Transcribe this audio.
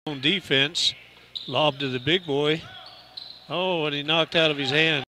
defense, lob to the big boy. Oh, and he knocked out of his hand.